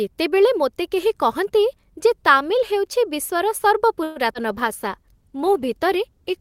ଯେତେବେଳେ ମୋତେ କେହି କହନ୍ତି ଯେ ତାମିଲ ହେଉଛି ବିଶ୍ୱର ସର୍ବପୁରାତନ ଭାଷା, ମୋ ଭିତରେ